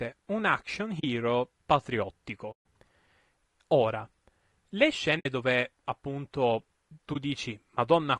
un action hero patriottico. Ora, le scene dove appunto tu dici Madonna